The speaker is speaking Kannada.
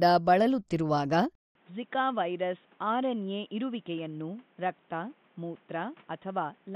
ಬಳಲುತ್ತಿರುವಾಗ ಝಿಕಾ ವೈರಸ್ ಆರ್‌ಎನ್ಎ ಇರುವಿಕೆಯನ್ನು ರಕ್ತ, ಮೂತ್ರ ಅಥವಾ